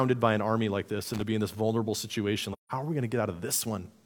by an army like this and to be in this vulnerable situation. how are we going to get out of this one?